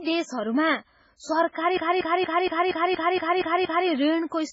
देशहरूमा सरकारी ऋणको